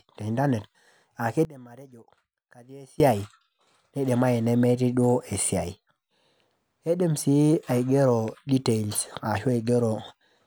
internet , aa kidim atejo katii esiai nidimayu nemetii duoo esiai. Idim sii aigero details ashu aigero